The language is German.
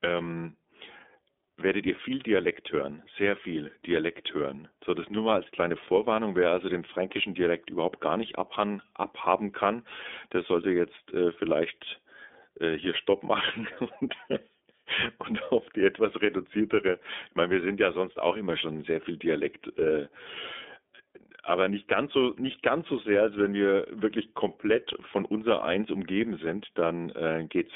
ähm, werdet ihr viel Dialekt hören, sehr viel Dialekt hören. So, das nur mal als kleine Vorwarnung, wer also den fränkischen Dialekt überhaupt gar nicht abhan, abhaben kann, der sollte jetzt äh, vielleicht äh, hier Stopp machen und, und auf die etwas reduziertere, ich meine, wir sind ja sonst auch immer schon sehr viel Dialekt äh, aber nicht ganz so, nicht ganz so sehr, als wenn wir wirklich komplett von unser Eins umgeben sind, dann äh, geht's